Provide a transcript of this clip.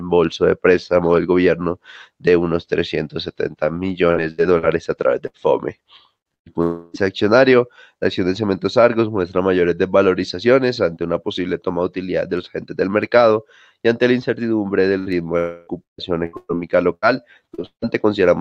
desembolso de préstamo del gobierno de unos 370 millones de dólares a través del FOME. Desde el punto accionario, la acción de Cementos Argos muestra mayores desvalorizaciones ante una posible toma de utilidad de los agentes del mercado y ante la incertidumbre del ritmo de recuperación económica local. No obstante, consideramos